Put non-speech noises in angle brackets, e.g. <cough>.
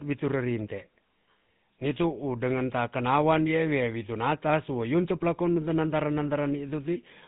witu rerinte. nitu udengen ta kenawan yeei wiai witu natas wo yuntup lako <unintelligible> nentaren nentaren nitu ti